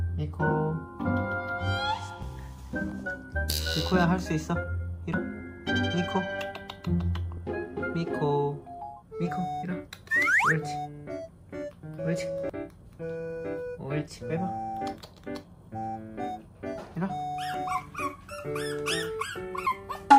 미코 미코야 할 수 있어 이리와 미코 미코 미코 이리와 옳지 옳지 옳지 빼봐 이리와